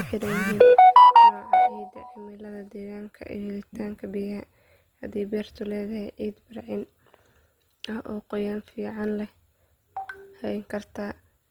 xiran yihiin nooca ciidda, cimilada deegaanka iyo helitaanka biyaha. Haddii beertu leedahay ciid bacrin ah oo qoyaan fiican hayn karta waxaa